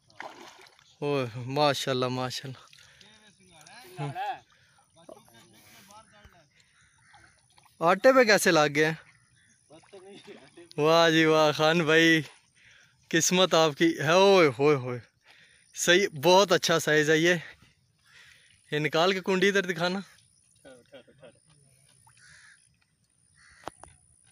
ओह माशाल्लाह माशाल्लाह आटे पे कैसे लग गए वाह जी वाह खान भाई किस्मत आपकी है ओए होए होए सही बहुत अच्छा साइज़ है ये ये निकाल के कुंडी इधर दिखाना